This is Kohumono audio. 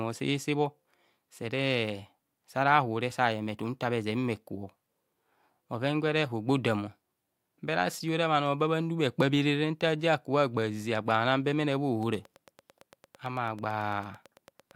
se sebho sere sara hubho sa yem bhe tum nta bhe zen bheku, bhoven gwe ogbodam bur asi ora bhanor babha nu bhe kpa bere ntaja kubhobha zizia agba nan bemeie bha ohora mma gha